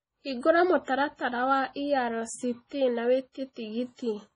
hingũra mũtaratara wa irct na wĩtiĩ tigiti